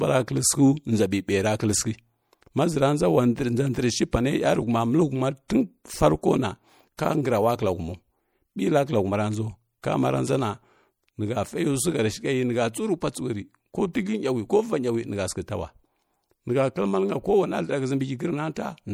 ɓara klə sikhu nʒa ɓiɓuira kəli sikhə maʒi ra nʒa ula ndri nʒa ndrishi pane yaruhuma məli huma tun, sarko na ka ngra ula humau ɓila klahuma ra nʒau ka mara nʒana nihə faisuhə tishəshə nehə tsuri pua tsuhəri ko tilhə gnaui ko va ynaui nihə sikhə taula nihə kli malna koulana ndra shəʒi bihə grinata